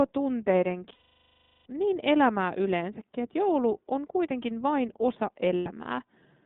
tunteiden niin elämää yleensäkin. että joulu on kuitenkin vain osa elämää.